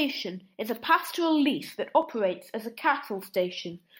Station is a pastoral lease that operates as a cattle station.